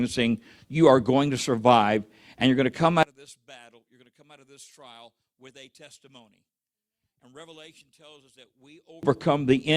you are going to survive and you're going to come out of this battle, you're going to come out of this trial with a testimony. And Revelation tells us that we overcome the